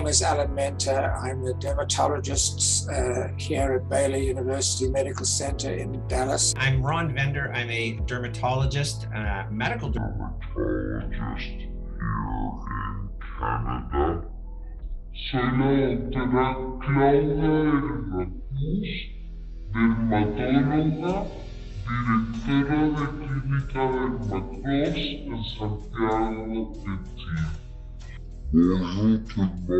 is Alan Menter. I'm the dermatologist uh, here at Baylor University Medical Center in Dallas. I'm Ron Vender. I'm a dermatologist, uh, medical dermatologist here in Canada. Soy la doctora Claudia de la Cruz, dermatóloga, directora de Clínica Dermacross en Santiago de Chile. Bonjour tout le